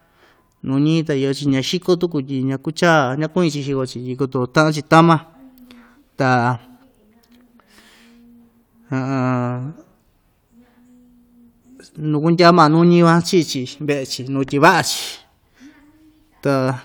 nuñi ta iyo‑chi ñaxiko tuku tyi ñakucha ñakuñi‑chi xiko‑chi tyi koto ta'an‑chi tama ta nu kundya maa nuñi van chii‑chi ve'e‑chi nutyiva'a‑chi ta